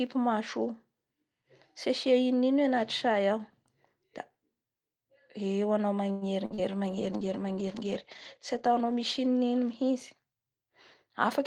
maso io tsy asqia inonino ny anty say aoda eo anao magnrignery magnerignery magnerignery tsy ataonao misy inonino mihintsy afakya